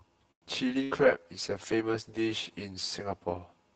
Chilli Crab is a famous dish in Singapore